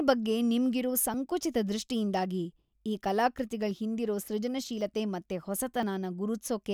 ಬಗ್ಗೆ ನಿಮ್ಗಿರೋ ಸಂಕುಚಿತ ದೃಷ್ಟಿಯಿಂದಾಗಿ ಈ ಕಲಾಕೃತಿಗಳ್ ಹಿಂದಿರೋ ಸೃಜನಶೀಲತೆ ಮತ್ತೆ ಹೊಸತನನ ಗುರುತ್ಸೋಕೆ